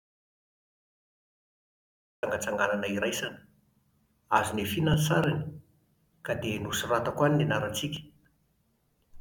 fitsangantsanganana iraisana. Azo nihafiana ny sarany ka dia nosoratako any ny anarantsika.